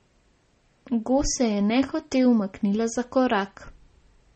Go se je nehote umaknila za korak.